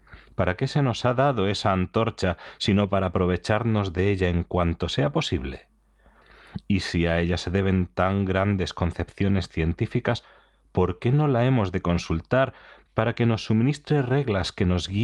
¿Para qué se nos ha dado esa antorcha sino para aprovecharnos de ella en cuanto sea posible? Y si a ella se deben tan grandes concepciones científicas, ¿por qué no la hemos de consultar para que nos suministre reglas que nos